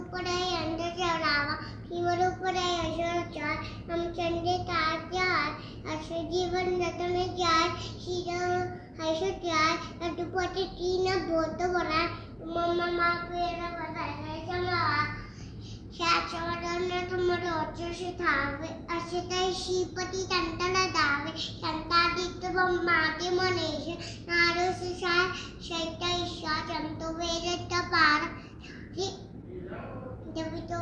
రూపడై అండ చడావ శివ రూపడై అశోచార్ हम चंदे तार जाय अश्व जीवन रत में जाय शिरो हर्ष जाय अटुपति तीन बहुत बड़ा मम्मा माँ को ये बताया समावा శాశ్వతంగా తమరు వచ్చేసి తావి అసిత శ్రీపతి తంతల దావి సంతాదిత్య మాతి మనీష నా वेळेच्या बाहेर देवी